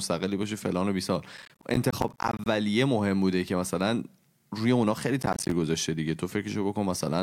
مستقلی باشی فلان و بیسار انتخاب اولیه مهم بوده که مثلا روی اونا خیلی تاثیر گذاشته دیگه تو فکرشو بکن مثلا